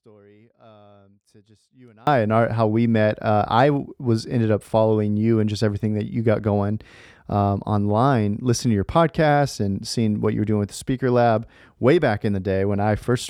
backstory I and our, how we met. Uh, I was ended up following you and just everything that you got going um, online, listening to your podcast and seeing what you were doing with the Speaker Lab way back in the day when I first